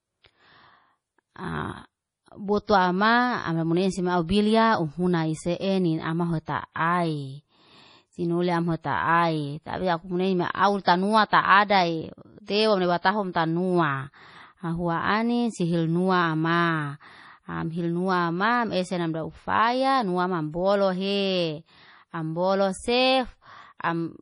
butuaa maa am munisima au biliau huna se enin am hota ai. Sinole am hota ai, tabia yak munei ma au tanua ta adai. Tewa miwa tahu um tanua. Hau ani sihil nua ama. Am hil nua ama, esen amdau fayaa, nua am ambolo he. Ambolo sef, am